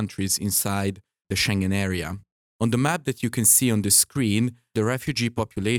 countries inside the Schengen area. On the map that you can see on the screen, the refugee population